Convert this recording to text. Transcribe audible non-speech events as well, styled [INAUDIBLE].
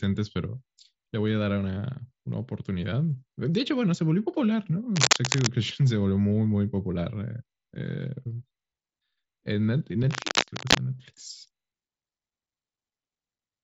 adolescentes, pero le voy a dar una, una oportunidad. De hecho, bueno, se volvió popular, ¿no? Sex Education [LAUGHS] se volvió muy, muy popular. eh, eh, en Net- en Netflix, creo que es en Netflix.